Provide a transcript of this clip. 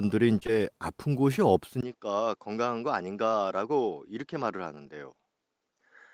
분들이 이제 아픈 곳이 없으니까 건강한 거 아닌가라고 이렇게 말을 하는데요.